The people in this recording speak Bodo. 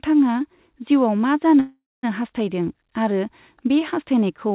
नोंथाङा जिउआव मा जानो हासथायदों आरो बे हासथायनायखौ